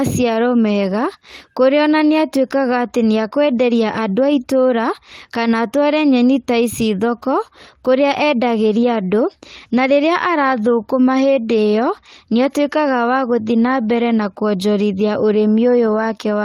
maciaro mega, kũrĩa ona nĩ atwĩkaga nĩ akwenderia andũ a itũra , kana atware nyeni ta ici thoko kũrĩa endagĩria andũ, na rĩrĩa arathũkũma hĩndĩ ĩyo nĩ atwĩkaga wa gũthiĩ na mbere na kwonjorithia ũrĩmi ũyũ wake wa